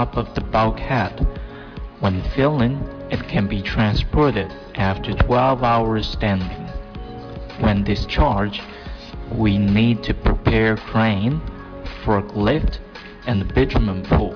of the bulkhead. When filling, it can be transported after 12 hours standing. When discharged, we need to prepare crane, lift, and bitumen pool.